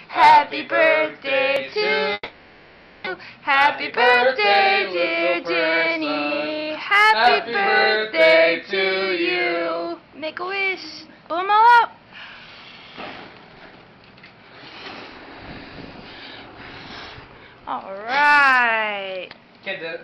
Happy birthday to Happy birthday, dear Jenny. Happy birthday to you. Make a wish. Boom all up. All right. Can't do